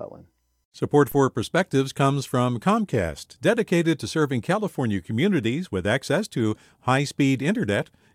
McClellan. Support for Perspectives comes from Comcast, dedicated to serving California communities with access to high speed internet